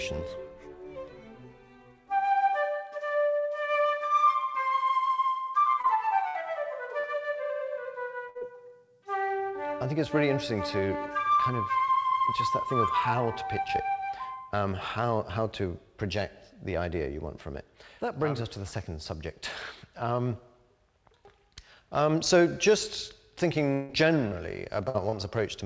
I think it's really interesting to kind of just that thing of how to pitch it, um, how, how to project the idea you want from it. That brings um, us to the second subject. Um, um, so just thinking generally about one's approach to